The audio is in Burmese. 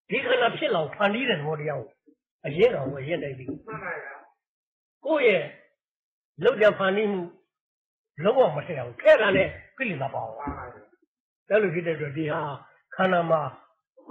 ဒီခဏဖြစ်လောက်ဖန်တီးတဲ့သဘောတရားကိုအရင်တော်ကိုရင့်တိုက်ပြီးမှန်ပါဗျာကိုယ့်ရဲ့လောက်ကြဖန်တီးမှုလုံးဝမဆက်ရဘူးခဲ့တာနဲ့ကိလေသာပါအောင်မှန်ပါဗျာအဲ့လိုဖြစ်တဲ့အတွက်ဒီဟာခန္ဓာမှာသ